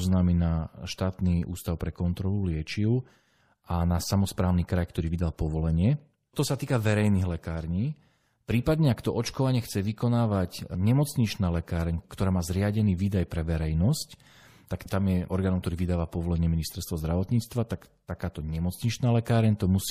oznámi na štátny ústav pre kontrolu liečiv a na samozprávny kraj, ktorý vydal povolenie. To sa týka verejných lekární. Prípadne, ak to očkovanie chce vykonávať nemocničná lekárň, ktorá má zriadený výdaj pre verejnosť, tak tam je orgánom, ktorý vydáva povolenie ministerstvo zdravotníctva, tak takáto nemocničná lekáreň to musí